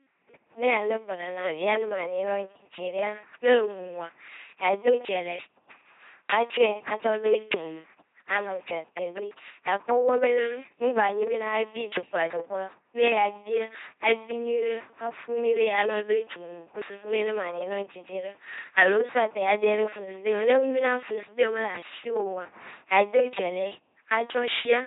. Ne eya lebe na lãvia ne ma nye nao dzidzi ɖea, n ele mumua, a doe dzɛlɛ, a tsɔe a tsɔ ɖo dzo me, a nɔ dzɔtɛ ɖui. A kpɔ be bena ŋgba nyi nene ela bi dzɔ kpla dzɔ kpɔa ne ya bia, ya bi nyuiɖe, a ƒu nyuiɖe ya nɔ ɖe dze me ku susu be ne ma nɔe dzidzi ɖo alo ou soit ya daɖɛ frizidɛr me nem bena frizidɛr me le ashi woa a do dzɛlɛ, a tsɔ shia,